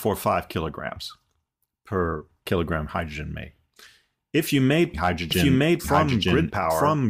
0.45 kilograms per kilogram hydrogen made. If you made hydrogen from grid power